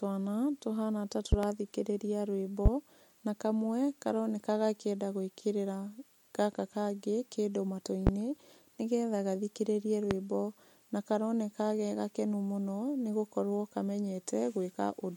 twana, tũhana tatũrathikĩrĩria rwĩmbo, na kamwe karoneka gakĩenda gũĩkĩrĩra gaka kangĩ kĩndũ matũ-inĩ, nĩgetha gathikĩrĩrie rwĩmbo, na karoneka gegakenu mũno, nĩgũkorwo kamenyete gũĩka ũndũ